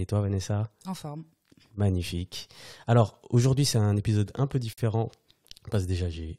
toi, Vanessa En forme. Magnifique. Alors aujourd'hui, c'est un épisode un peu différent parce que déjà, j'ai